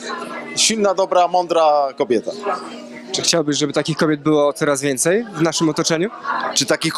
Silna, dobra, mądra kobieta. Czy chciałbyś, żeby takich kobiet było coraz więcej w naszym otoczeniu? Czy takich